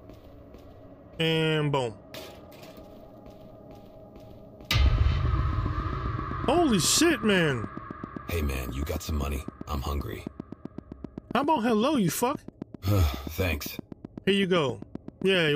And boom. Holy shit, man. Hey, man, you got some money? I'm hungry. How about hello, you fuck? Thanks. Here you go. Yeah,